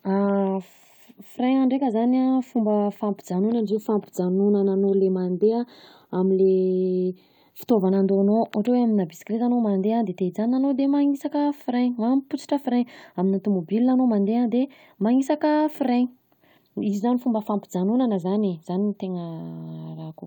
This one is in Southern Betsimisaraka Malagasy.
Frein-gna ndreka zany fomba fampijanona izy io, fampijanonana anao le mandeha amle fitaovana andaonao, ohatra hoe aminà bisikileta anao mandeha de te hijanona anao de manisaka frein, mampipositra frein aminà tomobilina anao mandeha de manisaka frien, izy io zany fomba fampijanonana zany e, zany no tegna raha akao